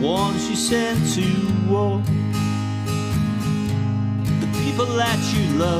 ones you send to war. The people that you love,